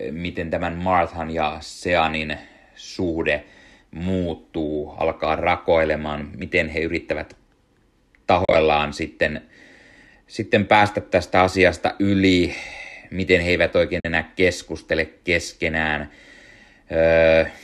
miten tämän Marthan ja Seanin suhde muuttuu, alkaa rakoilemaan, miten he yrittävät tahoillaan sitten, sitten päästä tästä asiasta yli, miten he eivät oikein enää keskustele keskenään, öö,